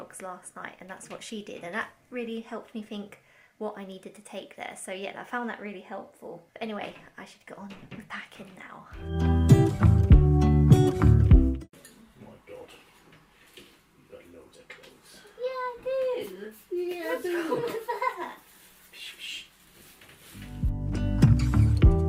vlogs last night and that's what she did and that really helped me think what I needed to take there. So yeah, I found that really helpful. But anyway, I should get on with packing now. boo. Yeah, What's boo. wrong with that?